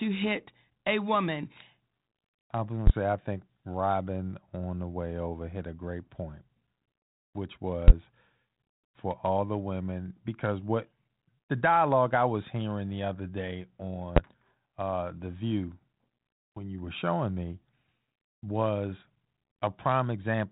to hit a woman? I was going to say, I think Robin on the way over hit a great point, which was for all the women, because what the dialogue I was hearing the other day on uh, The View when you were showing me was a prime example